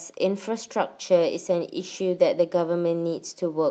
infrastructure is an issue that the government needs to work